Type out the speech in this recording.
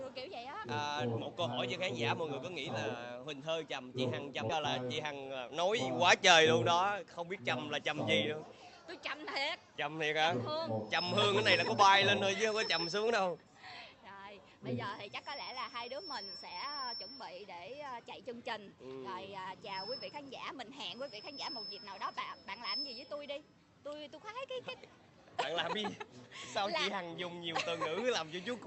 tôi ừ. kiểu vậy á à, ừ. một câu hỏi cho khán giả mọi người có nghĩ là huỳnh thơ trầm chị ừ. hằng trầm giờ là chị hằng à, nói quá trời luôn đó không biết trầm là trầm gì luôn tôi trầm thiệt trầm thiệt hả trầm hương hương cái này là có bay lên thôi chứ không có trầm xuống đâu bây ừ. giờ thì chắc có lẽ là hai đứa mình sẽ ờ, chuẩn bị để ờ, chạy chương trình ừ. rồi ờ, chào quý vị khán giả mình hẹn quý vị khán giả một dịp nào đó bạn bạn làm gì với tôi đi tôi tôi khoái cái cái bạn làm đi sao là... chị hằng dùng nhiều từ ngữ làm cho chú